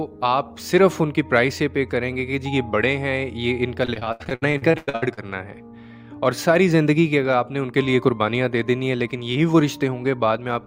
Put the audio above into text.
आप सिर्फ उनकी प्राइस से पे करेंगे कि जी ये बड़े हैं ये इनका लिहाज करना है इनका रिगार्ड करना है और सारी ज़िंदगी की अगर आपने उनके लिए कुर्बानियाँ दे देनी है लेकिन यही वो रिश्ते होंगे बाद में आपको